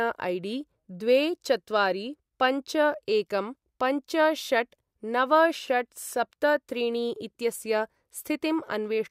I D द्वे चत्वारि पञ्च एकं पञ्च षट् नव षट् सप्त त्रीणि इत्यस्य स्थितिम् अन्वेष्टुम्